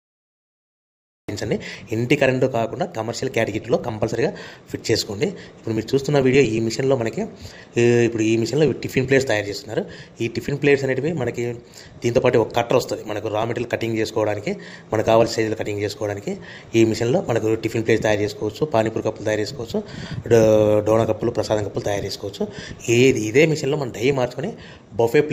పాటించండి ఇంటి కరెంటు కాకుండా కమర్షియల్ క్యాటగిరీలో కంపల్సరీగా ఫిట్ చేసుకోండి ఇప్పుడు మీరు చూస్తున్న వీడియో ఈ మిషన్లో మనకి ఇప్పుడు ఈ మిషన్లో టిఫిన్ ప్లేట్స్ తయారు చేస్తున్నారు ఈ టిఫిన్ ప్లేట్స్ అనేటివి మనకి దీంతోపాటు ఒక కట్టర్ వస్తుంది మనకు రా మెటీరియల్ కటింగ్ చేసుకోవడానికి మనకు కావాల్సిన సైజులు కటింగ్ చేసుకోవడానికి ఈ మిషన్లో మనకు టిఫిన్ ప్లేట్స్ తయారు చేసుకోవచ్చు పానీపూరి కప్పులు తయారు చేసుకోవచ్చు డోనా కప్పులు ప్రసాదం కప్పులు తయారు చేసుకోవచ్చు ఏది ఇదే మిషన్లో మనం డై మార్చుకొని బొఫే